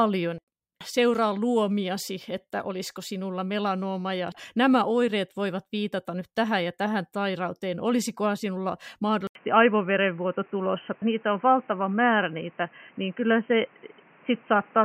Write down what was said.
paljon. Seuraa luomiasi, että olisiko sinulla melanooma ja nämä oireet voivat viitata nyt tähän ja tähän tairauteen. Olisikohan sinulla mahdollisesti aivoverenvuoto tulossa? Niitä on valtava määrä niitä, niin kyllä se sitten saattaa